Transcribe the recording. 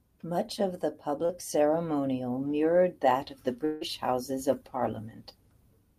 Much of the public ceremonial mirrored that of the British Houses of Parliament.